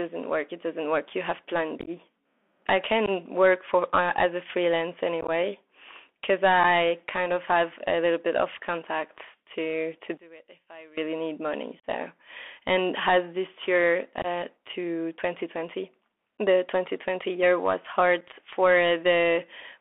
doesn't work it doesn't work you have plan b I can work for uh, as a freelance anyway because I kind of have a little bit of contacts to to do it if I really need money. So, and has this year uh, to 2020, the 2020 year was hard for the